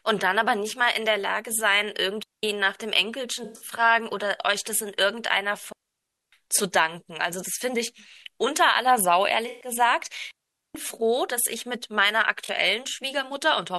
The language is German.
und dann aber nicht mal in der Lage sein, irgendwie nach dem Enkelchen zu fragen oder euch das in irgendeiner Form zu danken. Also das finde ich unter aller Sau, ehrlich gesagt. froh, dass ich mit meiner aktuellen Schwiegermutter und